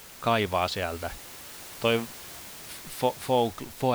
kaivaa sieltä. Toi fo- fo-